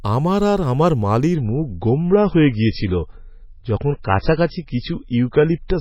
আমার আর আমার মালির মুখ গোমড়া হয়ে গিয়েছিল যখন কাছাকাছি কিছু ইউক্যালিপটাস